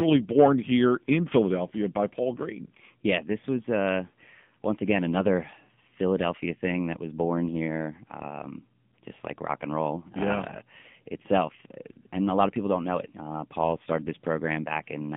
born here in Philadelphia by Paul Green. Yeah, this was uh, once again another Philadelphia thing that was born here. Um, just like rock and roll uh, yeah. uh, itself. And a lot of people don't know it. Uh, Paul started this program back in